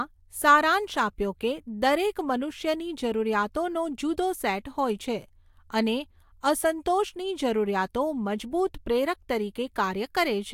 સારાંશ આપ્યો કે દરેક મનુષ્યની જરૂરિયાતોનો જુદો સેટ હોય છે અને અસંતોષની જરૂરિયાતો મજબૂત પ્રેરક તરીકે કાર્ય કરે